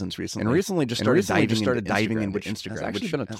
recently, and recently just started diving into Instagram, which has